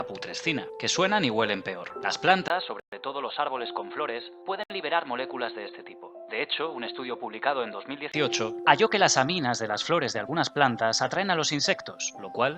putrescina, que suenan y huelen peor. Las plantas, sobre todo los árboles con flores, pueden liberar moléculas de este tipo. De hecho, un estudio publicado en 2018 halló que las aminas de las flores de algunas plantas atraen a los insectos, lo cual